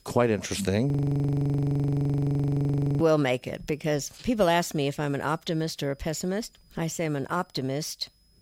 quite interesting. will make it because people ask me if I'm an optimist or a pessimist. I say I'm an optimist